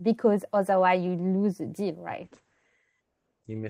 because otherwise you lose the deal, right? You missed